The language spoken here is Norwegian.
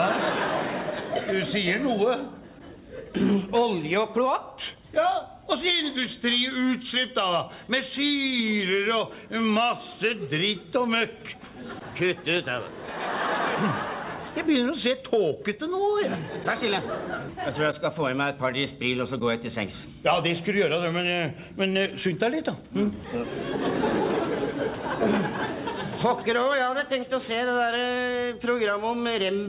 Du sier noe. Olje og kloakk? Ja. Og så industriutslipp, da. Med syrer og masse dritt og møkk. Kutt ut da jeg begynner å se tåkete nå. jeg. Vær stille. Jeg tror jeg skal få i meg et par Dispril, og så går jeg til sengs. Ja, det skulle du gjøre, det, men, eh, men eh, skynd deg litt, da. Mm. Pokker òg. Jeg hadde tenkt å se det der eh, programmet om